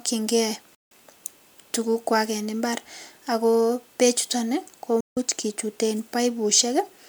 mokyinge tugukwak en imbar ago beechuto komuch kichuten paipusiek